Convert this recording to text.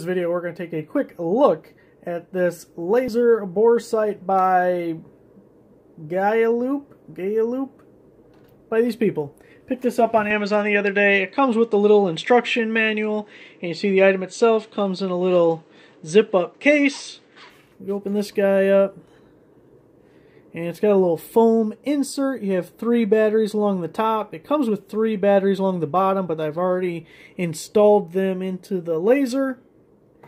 video we're going to take a quick look at this laser bore sight by Gaialoop, Gaia Loop, by these people. Picked this up on Amazon the other day. It comes with the little instruction manual, and you see the item itself comes in a little zip-up case. You open this guy up, and it's got a little foam insert. You have three batteries along the top. It comes with three batteries along the bottom, but I've already installed them into the laser.